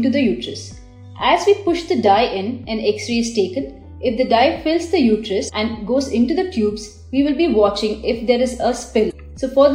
the uterus. As we push the dye in, an x ray is taken. If the dye fills the uterus and goes into the tubes, we will be watching if there is a spill. So, for